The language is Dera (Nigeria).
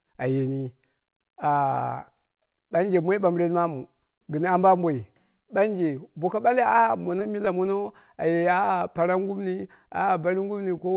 a yeni ahh ɓanje moi ɓambɨren mamu gɨn ambo ambo ɓanje boko ɓale ah mila mono aye ah parangumni ah baringumni ko